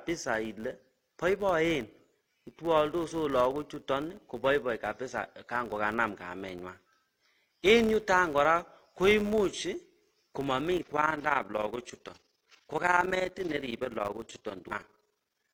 kabisa Ile baibaenbitwaldos okot lagok chuton kobaibaibkabisa kakokanam kamenywan en yuton koraa koimuch komamiten kwandabblagok chuton kokamet neribe lagok chuton